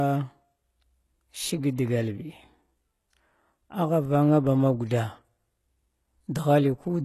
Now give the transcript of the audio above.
shig dgalbi, aha vanbaaguda duẖalbi